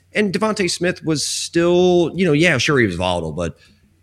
And DeVonta Smith was still, you know, yeah, sure he was volatile, but